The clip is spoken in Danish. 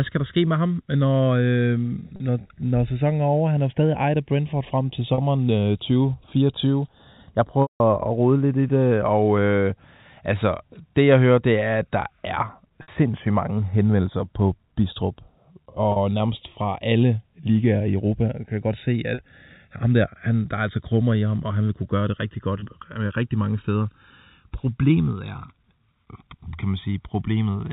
skal der ske med ham, når, øh, når, når sæsonen er over? Han er jo stadig ejet af Brentford frem til sommeren øh, 2024. Jeg prøver at, at rode lidt i det, og øh, altså, det jeg hører, det er, at der er sindssygt mange henvendelser på Bistrup. Og nærmest fra alle ligaer i Europa kan jeg godt se, at ham der, han, der er altså krummer i ham, og han vil kunne gøre det rigtig godt øh, rigtig mange steder. Problemet er, kan man sige, problemet,